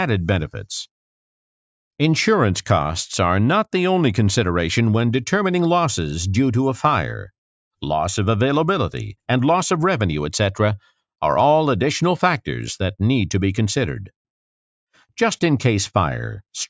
added benefits. Insurance costs are not the only consideration when determining losses due to a fire. Loss of availability and loss of revenue, etc., are all additional factors that need to be considered. Just in Case Fire